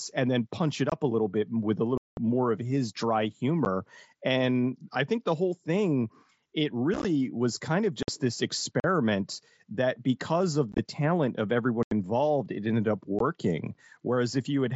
and then punch it up a little bit with a little more of his dry humor. And I think the whole thing it really was kind of just this experiment that because of the talent of everyone involved it ended up working whereas if you had